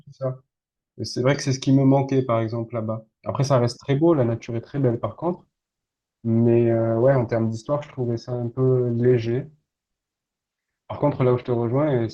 tout ça. Et c'est vrai que c'est ce qui me manquait, par exemple, là-bas. Après, ça reste très beau, la nature est très belle, par contre. Mais euh, ouais, en termes d'histoire, je trouvais ça un peu léger. Par contre, là où je te rejoins, et